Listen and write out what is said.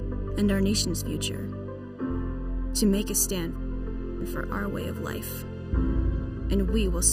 and our nation's future, to make a stand for our way of life. And we will